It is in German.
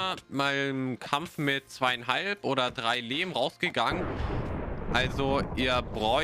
mal im Kampf mit zweieinhalb oder drei Leben rausgegangen. Also ihr bräuchtet